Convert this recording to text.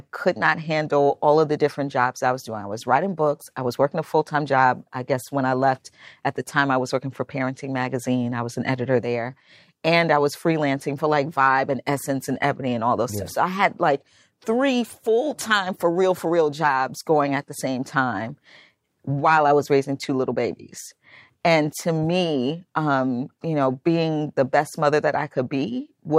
could not handle all of the different jobs I was doing. I was writing books. I was working a full time job. I guess when I left, at the time I was working for Parenting Magazine, I was an editor there. And I was freelancing for like Vibe and Essence and Ebony and all those yeah. stuff. So I had like three full time, for real, for real jobs going at the same time while I was raising two little babies. And to me, um, you know, being the best mother that I could be